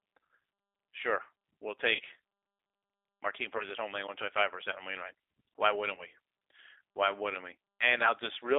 Sure. We'll take Martin Perez at home lane 125 versus Adam Wainwright. Why wouldn't we? Why wouldn't we? And I'll just real